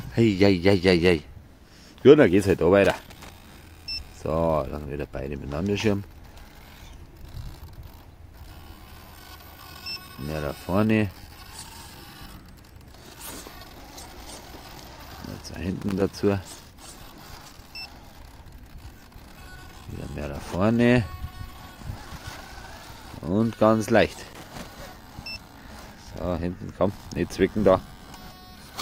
Hey, hey, hey, hey, hey. Gut, dann geht es halt da weiter. So, dann wieder beide miteinander schirmen. Mehr da vorne. Jetzt da hinten dazu. Wieder mehr da vorne. Und ganz leicht. So, hinten, komm, nicht zwicken da.